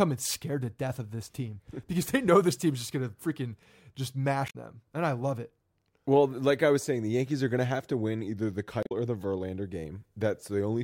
come in scared to death of this team because they know this team's just gonna freaking just mash them, and I love it. Well, like I was saying, the Yankees are going to have to win either the Keuchel or the Verlander game. That's the only